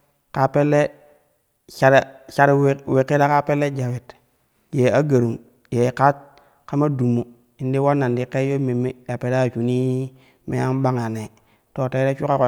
ka pelle share shar ule ule ule kira ka a pelle jawit ye agarum ye kash kama dummo in ti ulanna ti keyyan memme ye peraa ya shinii me an bang ya nee to teere shaka ko